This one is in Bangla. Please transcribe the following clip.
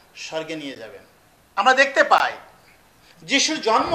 স্বর্গে নিয়ে যাবেন আমরা দেখতে পাই যিশুর জন্ম